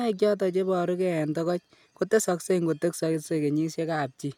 choton chebore gee en togoch ko tesaksei ingotesaksei kenyisiek ab chii